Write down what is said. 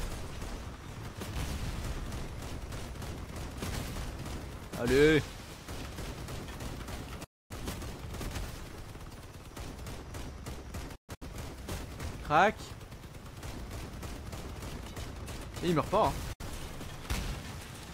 Allez Crac. Et il meurt pas. Hein.